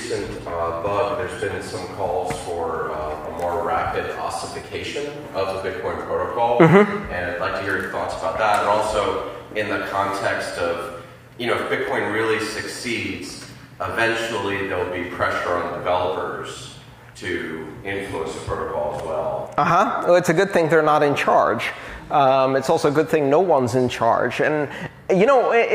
recent uh, bug, there's been some calls for uh, a more rapid ossification of the Bitcoin protocol, mm -hmm. and I'd like to hear your thoughts about that, and also in the context of, you know, if Bitcoin really succeeds, eventually there'll be pressure on developers to influence the protocol as well. Uh huh. Well, it's a good thing they're not in charge um, it's also a good thing no one's in charge. And you know, it's